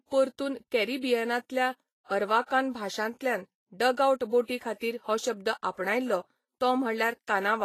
परतून कॅरिबियनांतल्या अरवाकान भाशांतल्यान डगआउट बोटी खातीर हो शब्द आपणायल्लो तो म्हणल्यार कानावा.